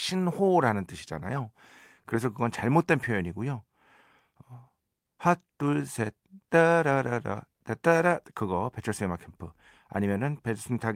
신호라는 뜻이잖아요. 그래서 그건 잘못된 표현이고요. 어, 핫, 둘, 셋, 따라라라, 따따라 그거 배철수의 음악 캠프 아니면은 배순탁의